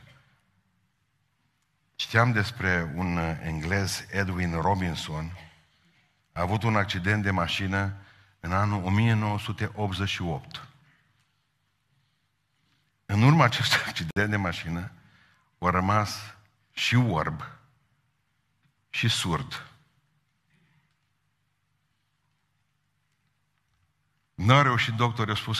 Citeam despre un uh, englez, Edwin Robinson, a avut un accident de mașină în anul 1988. În urma acestui accident de mașină, a rămas și orb și surd. N-au reușit doctorii, au spus